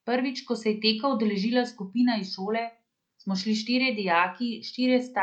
Prvič, ko se je teka udeležila skupina iz šole, smo šli štirje dijaki, štirje